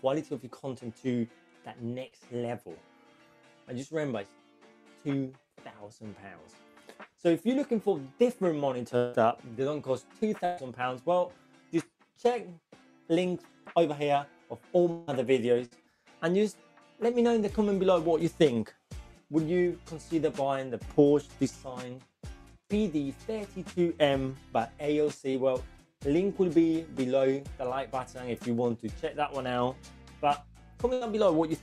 quality of your content to that next level and just remember it's 2000 pounds so if you're looking for different monitors that they don't cost 2000 pounds well just check links over here of all other videos and just let me know in the comment below what you think would you consider buying the Porsche design PD32M by AOC. Well, link will be below the like button if you want to check that one out. But comment down below what you